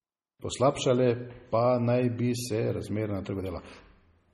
Poslabšale pa naj bi se razmere na trgu dela.